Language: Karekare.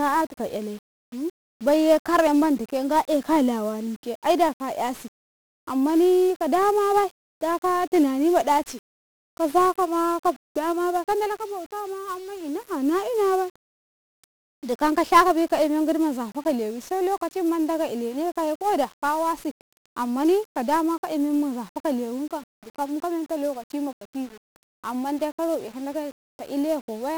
na'yatika 'yale bayye karam manda ke nga eka a lawaninke aida ka'yasi ammni ka damabai daka tinani madaci ka zakama ka damabi kandala ka bautama amman ina na inabai dukan shakabe ka emen gidi manzafaka lewi selokaci mandagai ilenekaye ko dateka wasi ammani ka dama ka e memman nzafaka lewinkam dikamka menta lokaci ma fatibai ammandai ka rolekandagai ta ileku baya